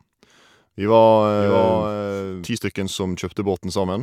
Vi var ti stykker som kjøpte båten sammen.